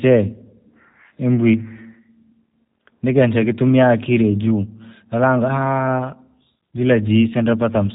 chee, imbwi, nikintu chekitumia akiri ya juu, yalangu haa, bila jii sinripata